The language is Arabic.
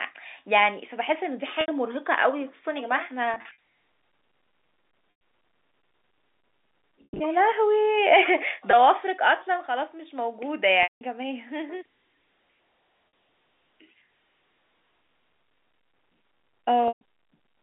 ع- يعني فبحس ان دي حاجه مرهقه قوي خصوصا يا جماعه احنا يا لهوي ضوافرك اصلا خلاص مش موجودة يعني كمان اه